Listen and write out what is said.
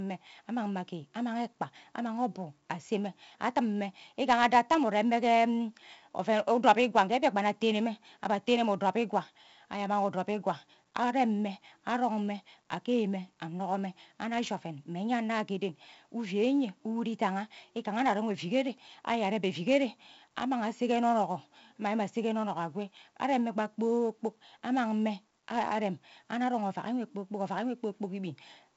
mme annang mme akie amang ekpa amang ogbu ase mme atum mme igaha adorte ambe rem mme. Udop ikwa ngha mbiakpen nma atene mme abhe atene mme udub ikwa arem mme arong mme akie mme annugor mme annug ashi oven mme eyan onno yo ke den uvieye uru idanya igaha nna areb evikere ayeb areb evikere amang ase ke nonogor annang mme ase ke nonogor akwo arem me kpa kpor kpok amang mme arem anno arong avak enw kpor kpok ovak ewe kpor kpok ibin